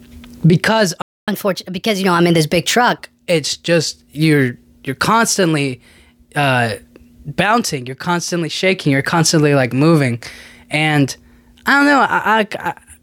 because unfortunately, because you know I'm in this big truck, it's just you're you're constantly uh, bouncing. You're constantly shaking. You're constantly like moving, and I don't know. I, I,